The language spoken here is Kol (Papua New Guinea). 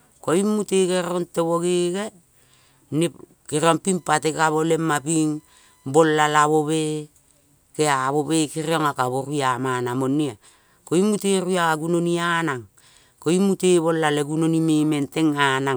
koing mute kere rong temogene ne kenongping pate kamo lema ping balalamome keamome keriong ea kamo mia mana monea koing mute mia gunoniea nang. Koing mute rola le gunoni me metengea